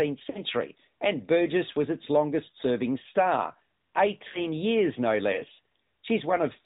century, and Burgess was its longest serving star, 18 years no less. She's one of